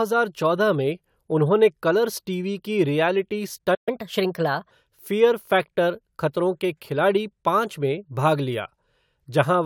हजार चौदह में, उन्होंने कलर्स टीवी की रियैलिटी स्टंट श्रृंखला फ़ियर फ़ैक्टर खतरों के खिलाड़ी पाँच में भाग लिया, जहाँ